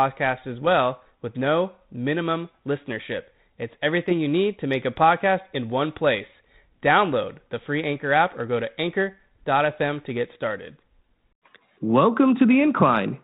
podcast as well with no minimum listenership. It's everything you need to make a podcast in one place. Download the free Anchor app or go to anchor.fm to get started. Welcome to The Incline,